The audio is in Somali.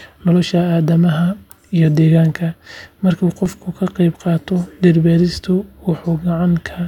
nolosha aadanaha iyo deegaanka. Marka qofku ka qaybqaato dhir-beerista, wuxuu gacan ka